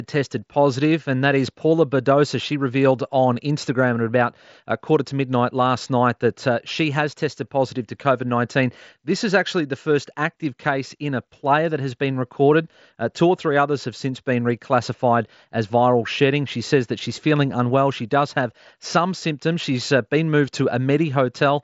tested positive, and that is Paula Badosa. She revealed on Instagram at about a quarter to midnight last night that uh, she has tested positive to COVID 19. This is actually the first active case in a player that has been recorded. Uh, two or three others have since been reclassified as viral shedding. She says that she's feeling unwell unwell. She does have some symptoms. She's uh, been moved to a Medi hotel.